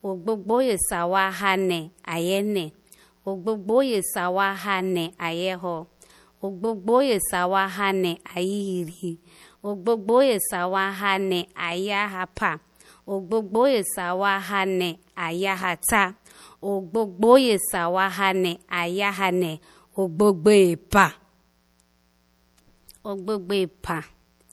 ogbogbo oye sa wahane ayene, ogbogbo oye sa wahane ayeho, ogbogbo oye sa wahane ayihiri, ogbogbo oye sa wahane ayahapa, ogbogbo oye sa wahane ayahata, ogbogbo oye sa wahane ayahane, ogbogbo epa, ogbogbo epa